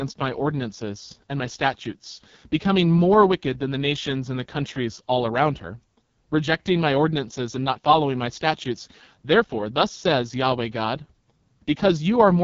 against my ordinances and my statutes, becoming more wicked than the nations and the countries all around her rejecting my ordinances and not following my statutes. Therefore, thus says Yahweh God, because you are more